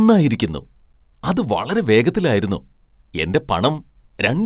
നന്നായിരിക്കുന്നു. അത് വളരെ വേഗത്തിലായിരുന്നു. എന്റെ പണം രണ്ട്